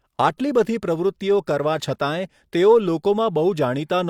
આટલી બધી પ્રવૃતિઓ કરવા છતાંય, તેઓ લોકોમાં બહુ જાણીતા